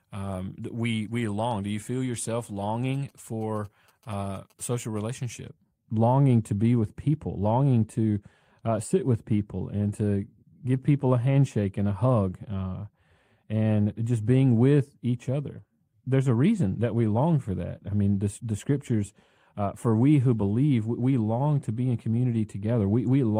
Um, we we long. Do you feel yourself longing for uh, social relationship, longing to be with people, longing to uh, sit with people, and to give people a handshake and a hug, uh, and just being with each other? There's a reason that we long for that. I mean, the, the scriptures uh, for we who believe, we long to be in community together. We, we long